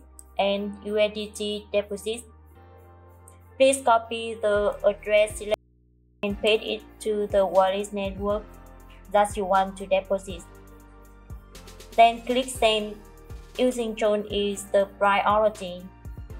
and USDT deposits. Please copy the address selected and paste it to the wallet network that you want to deposit. Then click send using Tron is the priority.